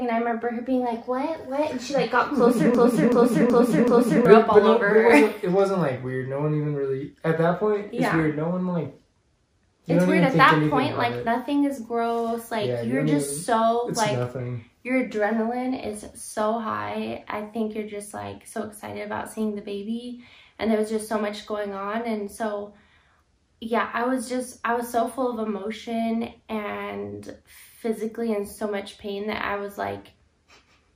and I remember her being like, "What? What?" And she like got closer to but up all over her. It wasn't, it wasn't, like weird. No one even really at that point. Yeah. It's weird. No one like. it's weird at that point. Like it. nothing is gross. Like yeah, you're just even, so like nothing. your adrenaline is so high. I think you're just like so excited about seeing the baby, and there was just so much going on, and so yeah, I was just I was so full of emotion and physically in so much pain that I was like,